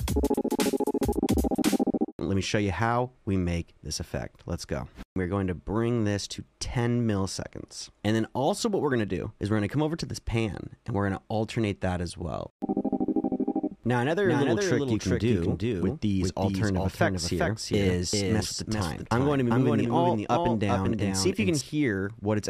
Let me show you how we make this effect. Let's go. We're going to bring this to 10 milliseconds. And then also what we're going to do is we're going to come over to this pan and we're going to alternate that as well. Now another little trick you can do with these alternative effects here is mess with the time. I'm going to be moving the alt up and down and see if you can hear what it's